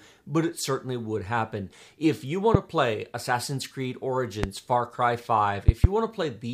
but it certainly would happen. If you want to play Assassin's Creed Origins, Far Cry 5, if you want to play these